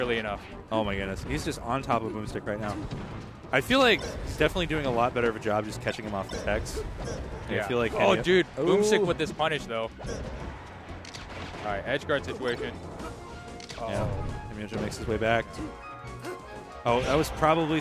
nearly enough. Oh my goodness, he's just on top of Boomstick right now. I feel like he's definitely doing a lot better of a job just catching him off the X. I Yeah. I feel like. Oh, dude, Boomstick with this punish though. All right, edge guard situation. Oh. Yeah, Immunogen makes his way back. Oh, that was probably